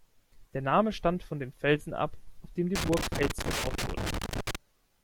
Der Name stammt von dem Felsen ab, auf dem die Burg Fels gebaut wurde.